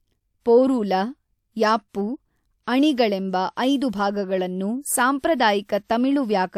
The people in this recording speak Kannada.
ಪೋರೂಲ, ಯಾಪ್ಪು, ಅಣಿಗಳೆಂಬ ಐದು ಭಾಗಗಳನ್ನು ಸಾಂಪ್ರದಾಯಿಕ ತಮಿಳು